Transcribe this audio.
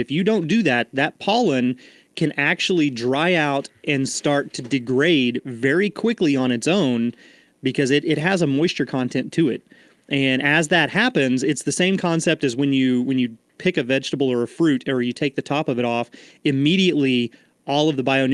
if you don't do that, that pollen can actually dry out and start to degrade very quickly on its own because it, it has a moisture content to it. And as that happens, it's the same concept as when you when you pick a vegetable or a fruit or you take the top of it off, immediately all of the bio